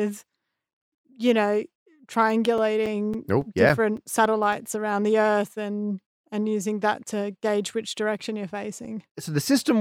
with, you know, triangulating oh, yeah. different satellites around the Earth and and using that to gauge which direction you're facing. So the system